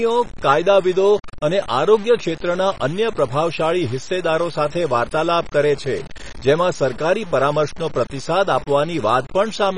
કાયદાવિદો, અને આરોગ્ય ક્ષેત્રના અન્ય પ્રભાવશાળી હિસ્સેદારો સાથે વાર્તાલાપ કરે છે, જેમાં સરકારી પરામર્શનો પ્રતિસાદ આપવાની વાત પણ